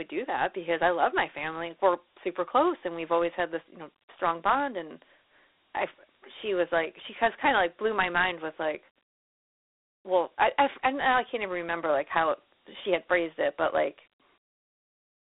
would do that because I love my family. We're super close and we've always had this, you know, strong bond. And I, she was like, she has kind of like blew my mind with like, well, I, I, I can't even remember like how she had phrased it, but like,